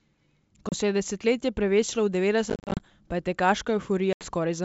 Ko se je desetletje prevesilo v devetdeseta, pa je tekaška evforija skoraj